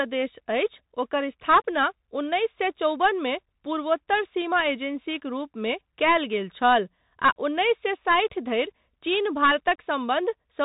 प्रदेश अछि ओकर स्थापना उन्नैस सए चौबनमे पूर्वोत्तर सीमा एजेन्सीक रूपमे कयल गेल छल आ उन्नैस सए साठि धरि चीन भारतक सम्बन्ध